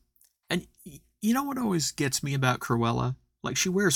and you know what always gets me about Cruella? Like she wears